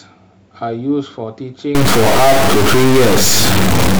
are used for teaching for up to three years